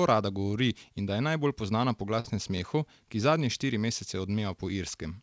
rada govori in da je najbolj poznana po glasnem smehu, ki zadnje štiri mesece odmeva po Irskem.